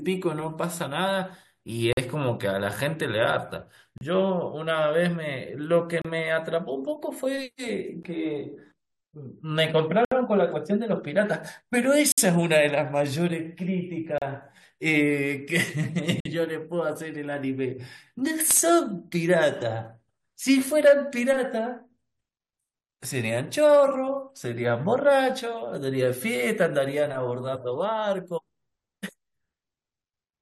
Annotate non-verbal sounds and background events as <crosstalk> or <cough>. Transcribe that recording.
pico no pasa nada y es como que a la gente le harta. Yo una vez me, lo que me atrapó un poco fue que, que me compraron con la cuestión de los piratas, pero esa es una de las mayores críticas. eh, que <laughs> yo le puedo hacer el anime. No son piratas. Si fueran piratas, Serían chorros, serían borrachos, andarían fiesta, andarían abordando barcos.